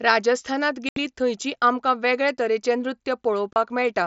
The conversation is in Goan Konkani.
राजस्थानांत गेली थंयची आमकां वेगळे तरेचें नृत्य पळोवंक मेळटा.